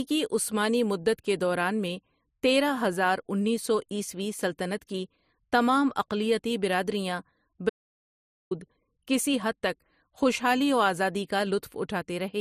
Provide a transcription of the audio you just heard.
عثمانی مدت کے دوران میں تیرہ ہزار انیس سو عیسوی سلطنت کی تمام اقلیتی برادریاں یہود کسی حد تک خوشحالی و آزادی کا لطف اٹھاتے رہے